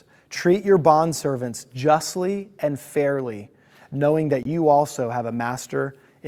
treat your bondservants justly and fairly, knowing that you also have a master